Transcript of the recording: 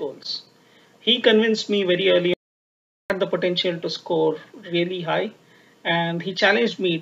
goals. He convinced me very early had the potential to score really high, and he challenged me